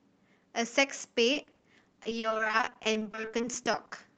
Acexspade Iora and Birkenstock